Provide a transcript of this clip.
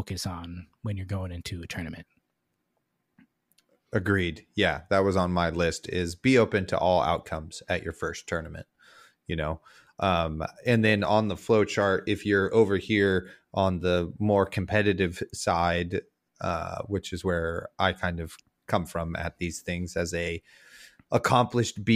on when you're going into a tournament. Agreed. Yeah, that was on my list is be open to all outcomes at your first tournament, you know. Um, and then on the flow chart, if you're over here on the more competitive side, uh, which is where I kind of come from at these things as a accomplished B